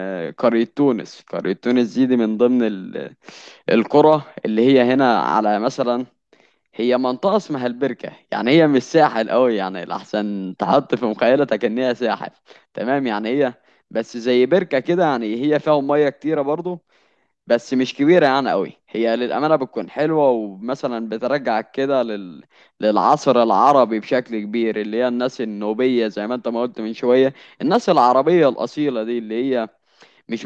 آه، قرية تونس قرية تونس دي, دي من ضمن ال القرى اللي هي هنا على مثلا هي منطقة اسمها البركة يعني هي مش ساحل قوي يعني لحسن تحط في مخيلتك ان هي ساحل تمام يعني هي بس زي بركة كده يعني هي فيها مية كتيرة برضو بس مش كبيرة يعني قوي هي للأمانة بتكون حلوة ومثلا بترجعك كده لل... للعصر العربي بشكل كبير اللي هي الناس النوبية زي ما انت ما قلت من شوية الناس العربية الأصيلة دي اللي هي مش